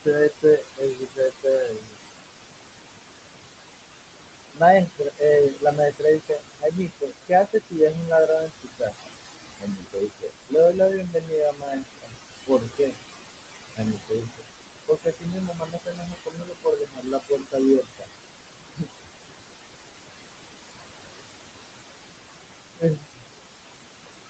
este, escuché este, de Jaimito. Maestra, eh, la maestra dice, Jaimito, ¿qué haces si ves un ladrón en tu casa? Jaimito dice, le doy la bienvenida, maestra. ¿Por qué? Jaimito dice, porque así mi mamá no se enoja conmigo por dejar la puerta abierta.